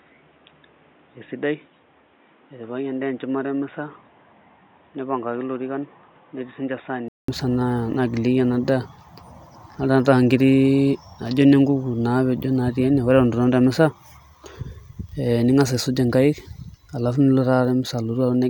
esidai, etipikaki endaa enchumata emisa nipangaki ilorikan netii siinche isaanini emisa naagilieki ena daa adolta nkiri naa ijio ine nkuku naapejo naatii ene, ore eton itu iton temisa ee ning'as aisuj nkaik alafu nilo taa taata emisa aton